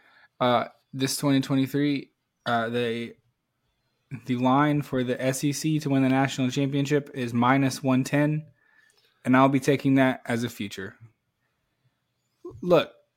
uh, this 2023, uh, the the line for the SEC to win the national championship is minus 110, and I'll be taking that as a future look,